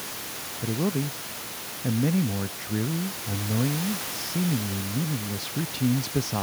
But it will be, and many more dreary, annoying, seemingly meaningless routines besides.